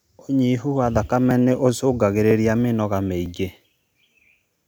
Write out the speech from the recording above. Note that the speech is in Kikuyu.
ũnyihu wa thakame nĩũcũngagĩrĩria mĩnoga mĩingĩ